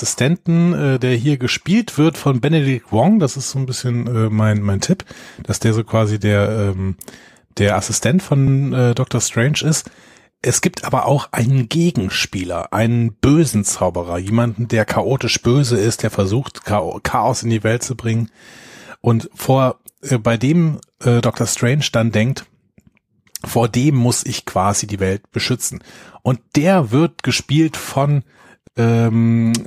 Assistenten, äh, der hier gespielt wird von Benedict Wong. Das ist so ein bisschen äh, mein, mein Tipp, dass der so quasi der, ähm, der Assistent von äh, Dr. Strange ist. Es gibt aber auch einen Gegenspieler, einen bösen Zauberer, jemanden, der chaotisch böse ist, der versucht, Chaos in die Welt zu bringen. Und vor, äh, bei dem äh, Dr. Strange dann denkt, vor dem muss ich quasi die Welt beschützen. Und der wird gespielt von ähm,